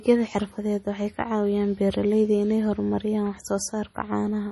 Adeegyada xirfadeed waxay ka caawiyaan beeralayda inay horumariyaan wax soo saarka caanaha.